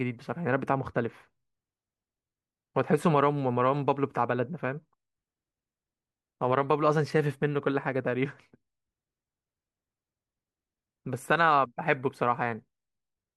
جديد بصراحه يعني الراب بتاعه مختلف هو تحسه مروان مروان بابلو بتاع بلدنا فاهم هو مروان بابلو اصلا شافف منه كل حاجه تقريبا بس انا بحبه بصراحه يعني